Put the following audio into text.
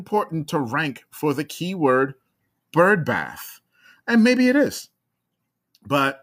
important to rank for the keyword birdbath. And maybe it is. But